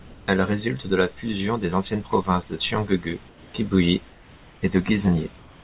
Elle résulte de la fusion des anciennes provinces de Cyangugu, Kibuye et de Gisenyi.